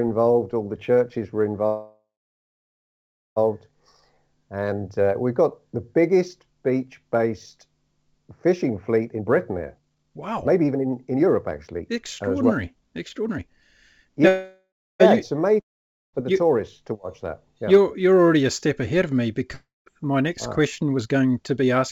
involved, all the churches were involved. And uh, we've got the biggest beach based fishing fleet in Britain here. Wow. Maybe even in, in Europe, actually. Extraordinary. Well. Extraordinary. Yeah, now, you, it's amazing for the you, tourists to watch that. Yeah. You're, you're already a step ahead of me because my next ah. question was going to be